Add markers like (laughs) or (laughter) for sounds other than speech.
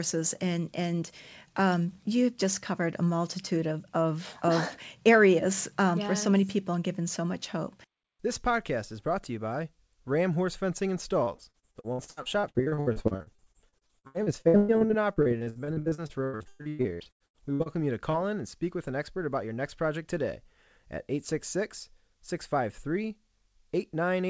horses. And, and, um, you've just covered a multitude of, of, of (laughs) areas um, yes. for so many people and given so much hope. This podcast is brought to you by Ram Horse Fencing and Stalls, the one stop shop for your horse farm. Ram is family owned and operated and has been in business for over 30 years. We welcome you to call in and speak with an expert about your next project today at 866 653 8984.